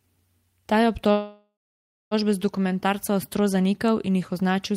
Ta je obtožbe iz dokumentarca ostro zanikal in jih označil